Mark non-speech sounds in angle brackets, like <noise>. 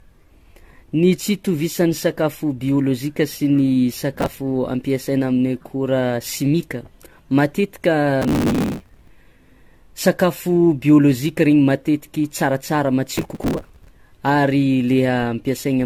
Ny tsy itovisan'ny sakafo biôlôjika amin'ny sakafo ampiasaina amin'ny akora simika matetika ny <hesitation> sakafo biôlôjika regny matetiky tsaratsara matsiro kokoa ary leha <hesitation> ampiasaigny